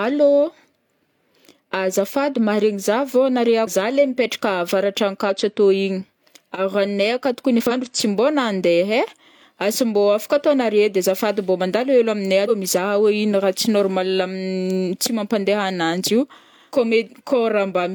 Allô! azafady maharegny zah vao anaré zah leha mipetraka avaratr'ankatso atô igny, ah ranonay akato koun efa andro tsy mbô nandeha ai, asa mbô afaka ataonaré edy azafady mbô mandalo hely aminay mizaha hoe ino raha tsy normal tsy mampandeha ananjy io, kô mety, kô raha mbô